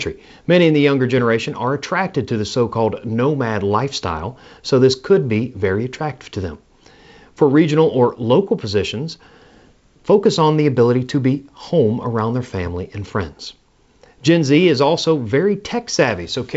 Many in the younger generation are attracted to the so called nomad lifestyle, so this could be very attractive to them. For regional or local positions, focus on the ability to be home around their family and friends. Gen Z is also very tech savvy, so